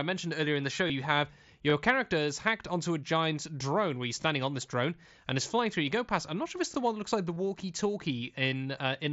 mentioned earlier in the show, you have your character is hacked onto a giant drone where you're standing on this drone and it's flying through. You go past. I'm not sure if it's the one that looks like the walkie-talkie in uh, in